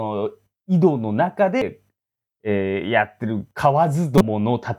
の、井戸の中で、えー、やってる河津どもの